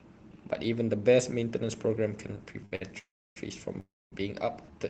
but even the best maintenance programme can't prevent trees from being uprooted